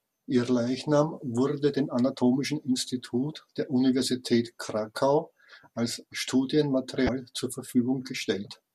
Ihr Leichnam wurde dem Anatomischen Institut der Universität Krakau als Studienmaterial zur Verfügung gestellt.